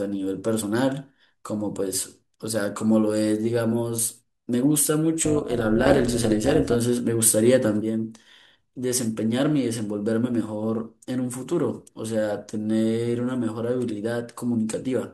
a nivel personal como pues, o sea, como lo es, digamos, me gusta mucho el hablar, el socializar, entonces me gustaría también desempeñarme y desenvolverme mejor en un futuro, o sea, tener una mejor habilidad comunicativa,